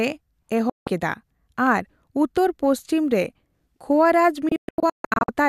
ᱮᱦᱚᱵᱠᱮᱫᱟ ᱟᱨ ᱩᱛᱟᱹᱨᱼᱯᱚᱪᱷᱤᱢᱨᱮ ᱠᱷᱳᱭᱟᱨᱟᱡᱽᱢᱤᱭᱚ ᱠᱚᱣᱟᱜ ᱟᱣᱛᱟ